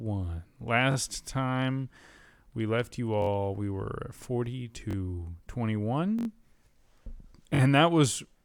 1. Last time we left you all, we were 40 to 21. And that was